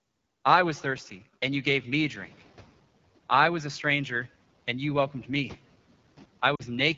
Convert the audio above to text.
I was thirsty and you gave me drink. I was a stranger and you welcomed me. I was naked